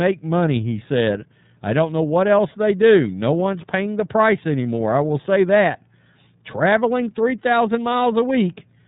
make money, he said. I don't know what else they do. No one's paying the price anymore, I will say that. Traveling 3,000 miles a week